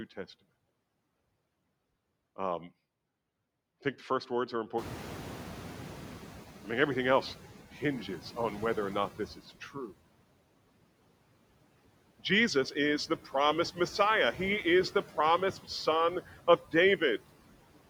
Testament. Um, think the first words are important? I mean, everything else hinges on whether or not this is true. Jesus is the promised Messiah, he is the promised Son of David.